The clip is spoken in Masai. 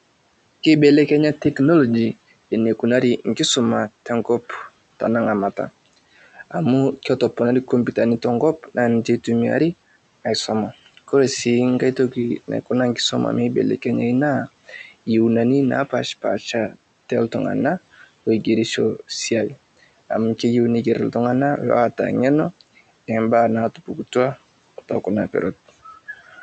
Keibelekenya technology eneikunari enkisuma tenkop tanang'amata amu ketoponorai nkomputani tenkop naa ninche eitumiari aisuma koree sii nkae toki naiko enkisuma meibelekenyayu naa iyeunani naapashipaasha tooltung'anak ooogerisho te siai amu kayieu neiger iltunganak oota ng'eno toombaa naatipikutua tekuna peron.